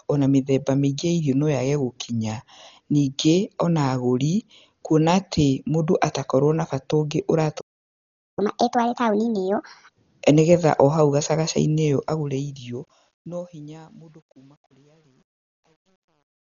ona mĩthemba mĩingĩ ya irio noyage gũkinya, ningĩ ona agũri kuona atĩ mũndũ atakorwo na bata ũngĩ ũratũma etware taũni-inĩ ĩyo, nĩgetha ohau gacagaca-inĩ ĩyo agũre irio, nohinya mũndũ kuuma kũrĩa arĩ athiĩ taũni ĩyo